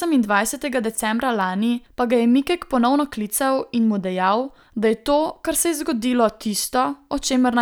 Osemindvajsetega decembra lani pa ga je Mikek ponovno klical in mu dejal, da je to, kar se je zgodilo, tisto, o čemer